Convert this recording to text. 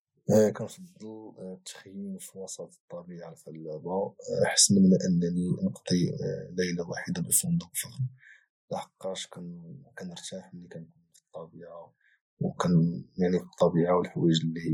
كنفضل تخييم في وسط الطبيعه الخلابه حسن من انني نقضي الليله واحده في فندق فخم لحقاش كانرتاح ملي كانكون في الطبيعه والحوايج اللي